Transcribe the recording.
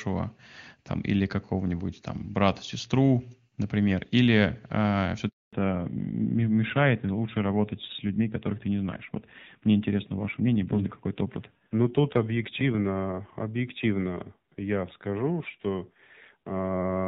там, или какого-нибудь там брата, сестру, например, или э, а, все-таки это мешает и лучше работать с людьми, которых ты не знаешь. Вот мне интересно ваше мнение, был ли какой-то опыт? Ну тут объективно, объективно я скажу, что а,